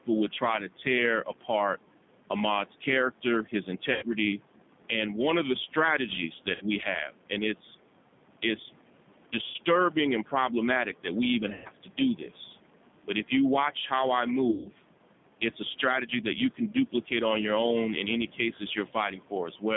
would try to tear apart Ahmaud's character, his integrity, and one of the strategies that we have, and it's it's disturbing and problematic that we even have to do this. But if you watch how I move, it's a strategy that you can duplicate on your own in any cases you're fighting for as